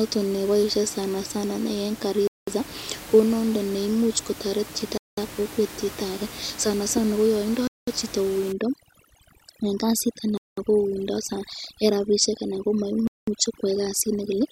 noton neboisye sanasana eng Garisa ko nondon neimuchi kotoret chitab kokwet chitake